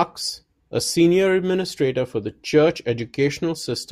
Hucks, a senior administrator for the Church Educational System's